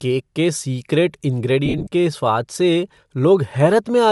cake के secret ingredient के स्वाद से लोग हैरत में आ